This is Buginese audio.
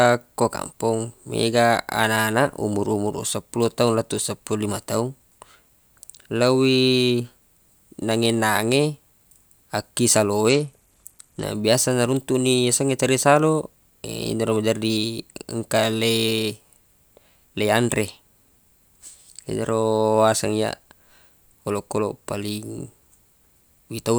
ko kampong mega ananaq umur-umuruq seppulo taung lettu seppulo lima taung lawwi nange-nange akki salo e na biasa naruntuq ni yasengnge torisalo ero na maderri engka le- leyanre yenaro waseng iyyaq olokoloq paling witauri